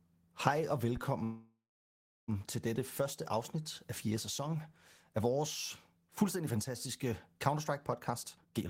Hej og velkommen til dette første afsnit af fjerde sæson af vores fuldstændig fantastiske Counter-Strike podcast